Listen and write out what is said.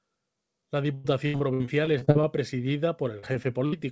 La diputación provincial estaba presidida por el jefe político.